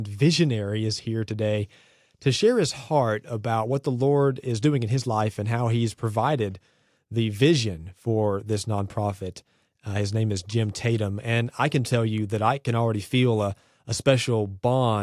visionary is here today to share his heart about what the Lord is doing in his life and how he's provided the vision for this nonprofit. Uh, his name is Jim Tatum. And I can tell you that I can already feel a, a special bond,